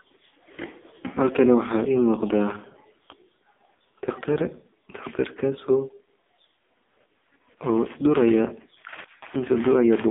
Halkani waxaa ii muqadaa daqtar oo duraya